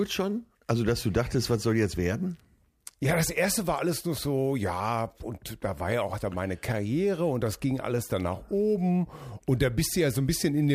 schon? Also, dass du dachtest, was soll jetzt werden? Ja, das erste war alles nur so, ja, und da war ja auch dann meine Karriere und das ging alles dann nach oben. Und da bist du ja so ein bisschen in dem